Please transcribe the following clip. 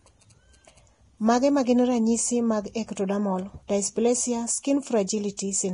Mage magin ranyisi mag Ectodermal dysplasia skin fragility